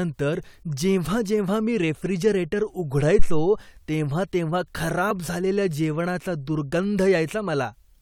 गेल्यानंतर जेव्हा जेव्हा मी रेफ्रिजरेटर उघडायचो, तेव्हा तेव्हा खराब झालेल्या जेवणाचा दुर्गंध यायचा मला.